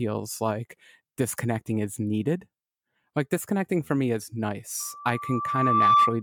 feels like disconnecting is needed like disconnecting for me is nice. I can kind of naturally